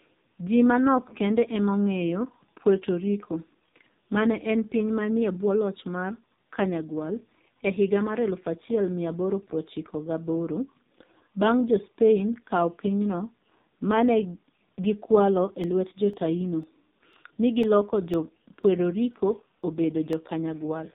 ji manok kende ema ong'eyo Puerto Rico, ma ne en piny manie bwo loch mar Kanyagwal e higa mar 1898 bang ' Jo - Spain kawo pinyno ma ne gikwalo e lwet Jo - Taino, mi giloko Jo - Puerto Rico obed Jo - Kanyagwal